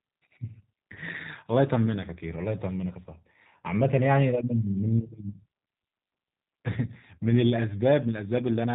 الله يطمنك يا كير الله يطمنك يا صاحبي عامة يعني ده من من من الاسباب من الاسباب اللي انا